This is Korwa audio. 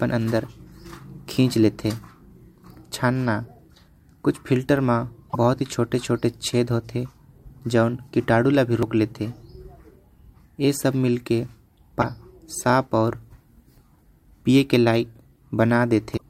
अंदर खींच लेवे छानना कुछ फिल्टर म छोटे छोटे छेद होते। जॉन कीटाणु ल भी रोक लेते। ए सब मिलकर साफ और पिए के लाइक बना देते।